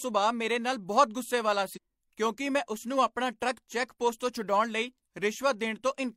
ਸੁਭਾਅ ਮੇਰੇ ਨਾਲ ਬਹੁਤ ਗੁੱਸੇ ਵਾਲਾ ਕਿਉਂਕਿ ਮੈਂ ਉਸ ਨੂੰ ਆਪਣਾ ਟਰੱਕ ਚੈੱਕ ਪੋਸਟ ਤੋਂ ਛੁਡਾਉਣ ਲਈ ਰਿਸ਼ਵਤ ਦੇਣ ਤੋਂ